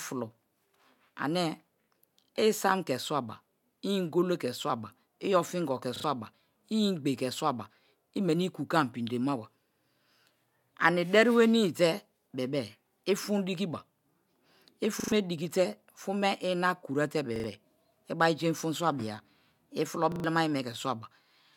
flo ani i isam ke swaba, i ingolo ke swaba, i ofingo ke̱ swaba, i ingbe ke swaba, i meni iku ke ani pindemaba. Ani dariwe ni-ite bebe-e i fun me dikiba, i fun me dikite fun me i nina kurete bebe-e i bari jein fun swabia i ke̱ i fulo belemaye me ke swaba